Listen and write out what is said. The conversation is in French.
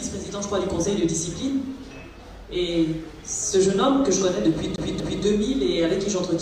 vice-président, je crois, du conseil de discipline. Et ce jeune homme que je connais depuis 2000 et avec qui j'entretiens